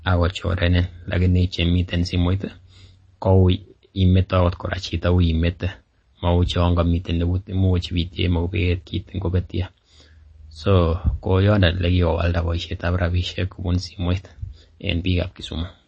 ak kochorenin. lakini chemiten simoit ii kouiy imete agot kora chito, uiy imete, mou chon komiten eut, imuch kochibityo en eut kitin kobetyo. So yondon ele kigowalda bosiietab rabishek kobun simoit en bikab Kisumu.